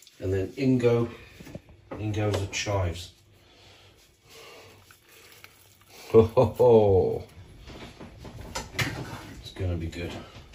And then in go, in goes the chives. Oh, it's going to be good.